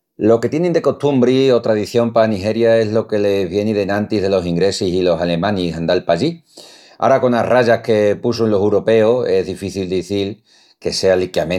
Lo que tienin de costumbri o tradición pa Nigeria es lo que les vieni d'enantis delos ingresis i los alemanis andal pallí. Ara conas rayas que pusun los uropeus es difici d'izil que sea liquiamenti